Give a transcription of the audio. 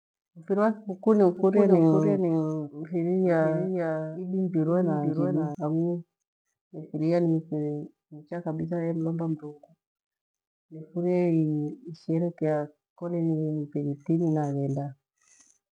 Mfiri wa thikukuu niufure ni mfiri wa Idi, njirwe na njili hang'u mifiri iya ni mfiri micha kabitha yamromba mrungu. Nifure isherekea kole ni mthikifinyi naghenda